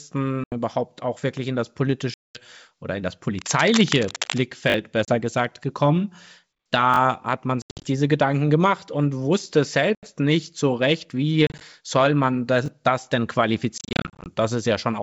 überhaupt auch wirklich in das politische oder in das polizeiliche Blickfeld, besser gesagt, gekommen da hat man sich diese Gedanken gemacht und wusste selbst nicht so recht, wie soll man das, das, denn qualifizieren. Und das ist ja schon auch